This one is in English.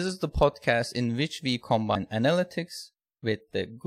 is the podcast in which we combine analytics with the good